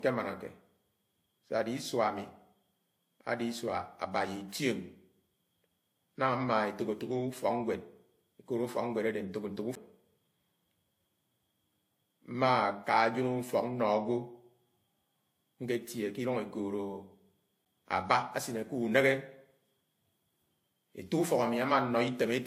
nkémanáké. Sá-sdé isuá ami ade isua abáa-ye-ítíóñ, nángá amáká etok-etok úfóknwéd ekood úfọkñwéd adi ntók-ntók mma ka ajenúfọk ññọ ágwo nkétié ke ilúng ékoodó. Aba asine ke únéghé ette úfọk anu ama ánọ itém eti